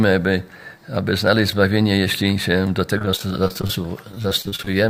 aby, aby znaleźć zbawienie, jeśli się do tego zastosu, zastosujemy.